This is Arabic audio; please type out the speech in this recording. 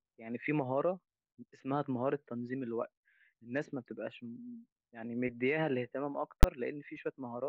يعني في مهاره اسمها مهاره تنظيم الوقت الناس ما بتبقاش م- يعني مدياها الاهتمام اكتر لان في شويه مهارات